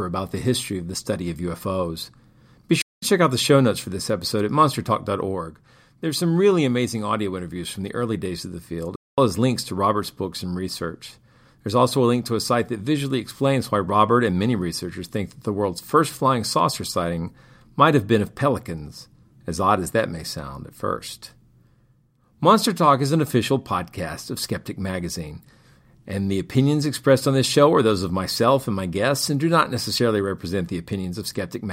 about the history of the study of UFOs. Be sure check out the show notes for this episode at monstertalk.org. There's some really amazing audio interviews from the early days of the field, well as links to Robert's books and research. There's also a link to a site that visually explains why Robert and many researchers think that the world's first flying saucer sighting might have been of pelicans, as odd as that may sound at first. Monster Talk is an official podcast of Skeptic Magazine, and the opinions expressed on this show are those of myself and my guests and do not necessarily represent the opinions of Skeptic